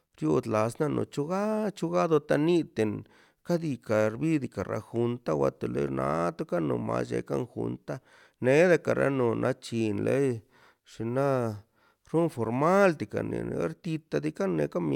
to tlas gano chugaa chugad tani ten ka dika rbidika raum tawa tener naa toka no mas llekaꞌ unta nevekaꞌ rano na c̱hin le chinla funrfu romaltica ner nertita de caner kon